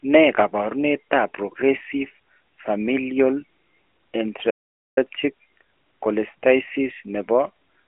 Ne kaabarunetap Progressive Familial Intrahepatic Cholestasis ne po